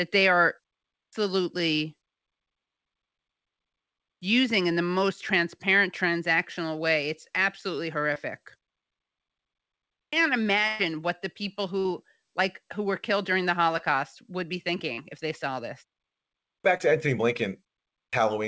that they are absolutely using in the most transparent transactional way. It's absolutely horrific. can't imagine what the people who like who were killed during the Holocaust would be thinking if they saw this. But back to Antony Blinken Halloween